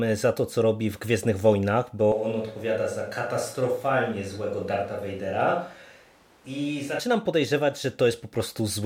za to, co robi w Gwiezdnych Wojnach, bo on odpowiada za katastrofalnie złego Darta Vadera i zaczynam podejrzewać, że to jest po prostu zły